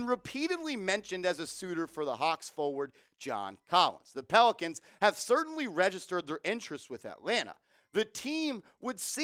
repeatedly mentioned as a suitor for the Hawks forward John Collins. The Pelicans have certainly registered their interest with Atlanta. The team would seem